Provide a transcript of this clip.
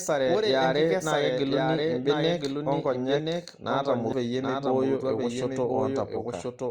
Ore enkikesare yare naa kegiluni imbenek onkonyek natamorutua peyie meiboyo ewoshoto oontapuka.